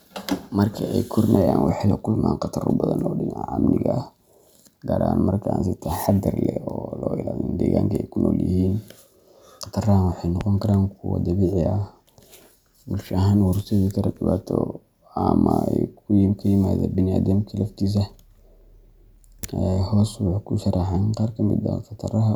marka ay koriinayaan waxay la kulmaan khataro badan oo dhinaca amniga ah, gaar ahaan marka aan si taxaddar leh loo ilaalin deegaanka ay ku nool yihiin. Khatarahan waxay noqon karaan kuwo dabiici ah, bulsho ahaan u horseedi kara dhibaato, ama ka yimaada bini’aadamka laftiisa. Hoos waxaa ku sharaxan qaar ka mid ah khataraha